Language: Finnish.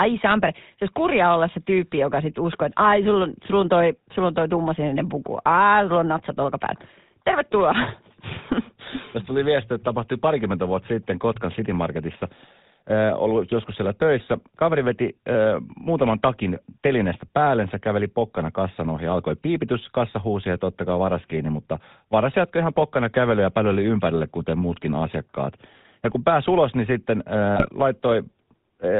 Ai Samper, se olisi kurja olla se tyyppi, joka sitten uskoo, että ai sulla on, sulla on, toi, sulla on toi tummasininen puku, ai sulla on natsat olkapäällä. Tervetuloa. Tästä tuli viesti, että tapahtui parikymmentä vuotta sitten Kotkan City Marketissa. ollut joskus siellä töissä. Kaveri veti ö, muutaman takin telineestä päällensä, käveli pokkana kassan ohi. Alkoi piipitys, kassa huusi, että ottakaa varas kiinni, mutta varas jatkoi ihan pokkana kävelyä ja pälöli ympärille, kuten muutkin asiakkaat. Ja kun pääsi ulos, niin sitten ö, laittoi